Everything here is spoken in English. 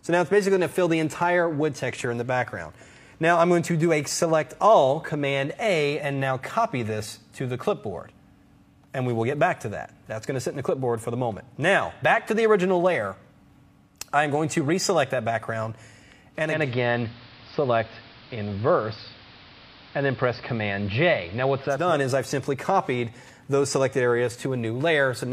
So now it's basically gonna fill the entire wood texture in the background. Now I'm going to do a select all, command A, and now copy this to the clipboard. And we will get back to that. That's going to sit in the clipboard for the moment. Now, back to the original layer. I'm going to reselect that background and again select inverse and then press command J. Now what that's done is I've simply copied those selected areas to a new layer. So